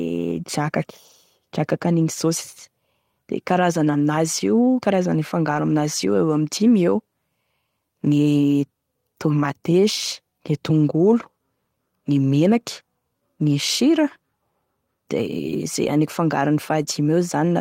drakaky, drakaky anigny saosy da e karazany an'azy io e karazany e fangaro amin'azy io eo ame dimy eo: gne tomatesy, gne tongolo, gne menaky, gne sira da ze aniko fangarony faha dimy eo zany na